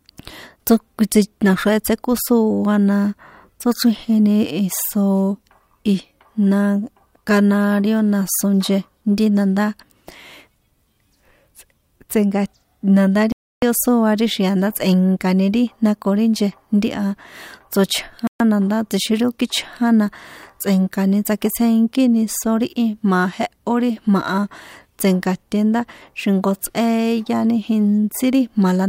Tsó kui naxrea tsekósoa na tsóchriji iso ijna canario na so nchejnti na ndá tsenka nda ri ó sóa ri xia na ndá tsenkan ri jna ko ri nchejntí a tsochján na ndá tsjixin ri ó kíchján na tsꞌe̱nkani tsakitsjenkíni iso ri jma̱ a jehó ri jma̱ a tse̱nkaṭe ndá xi̱nko tsꞌeani jintsí ri jma̱ la